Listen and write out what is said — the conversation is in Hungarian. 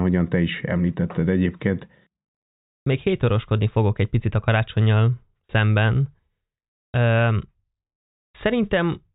hogyan te is említetted egyébként. Még hétoroskodni fogok egy picit a karácsonyjal szemben. Ö, szerintem